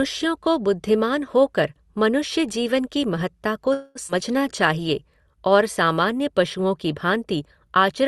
मनुष्यों को बुद्धिमान होकर मनुष्य जीवन की महत्ता को समझना चाहिए और सामान्य पशुओं की भांति आचरण